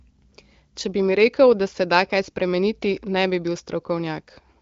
Če bi mi rekel, da se da kaj spremeniti, ne bi bil strokovnjak.